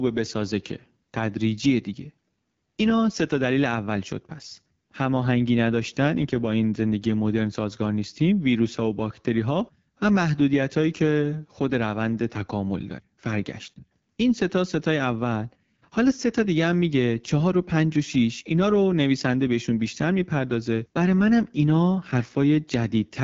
بسازه که تدریجی دیگه اینا سه تا دلیل اول شد پس هماهنگی نداشتن اینکه با این زندگی مدرن سازگار نیستیم ویروس ها و باکتری ها و محدودیت هایی که خود روند تکامل داره فرگشت داره. این تا ستای اول حالا سه تا دیگه هم میگه چهار و پنج و شیش اینا رو نویسنده بهشون بیشتر میپردازه برای منم اینا حرفای جدیدتری